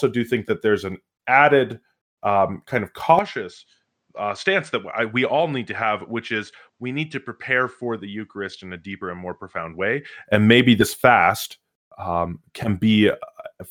do think that there's an added um, kind of cautious uh, stance that I, we all need to have, which is we need to prepare for the Eucharist in a deeper and more profound way. And maybe this fast um, can be